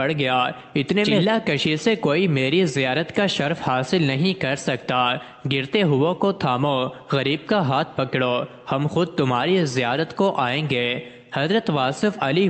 पड़ गया इतने चिल्ला कशी से कोई मेरी जियारत का शर्फ हासिल नहीं कर सकता गिरते हुओं को थामो गरीब का हाथ पकड़ो हम खुद तुम्हारी जियारत को आएंगे हजरत वासिफ अली